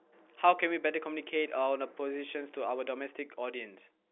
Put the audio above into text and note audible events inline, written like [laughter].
how can we better communicate our [unintelligible] positions to our domestic audience